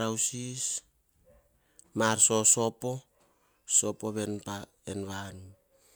tarausis, ma sosopo, sop o ven pa en vanu.